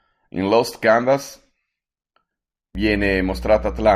In "Lost Canvas" viene mostrata